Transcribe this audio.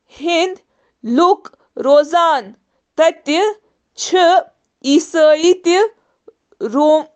ایمِچ تٲریخی طورس پیٹھ کیتھولک مذہبی